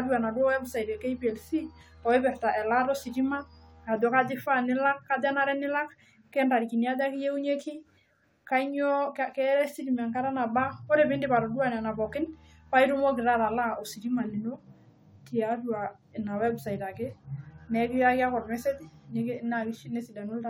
enaduo website e kplc aja kanyio ifaa pilak kaja enare pilak keya ositima enkata nabaaa ore pidip atasuo nona pookin nitumoki atalaa na nesidanu ltai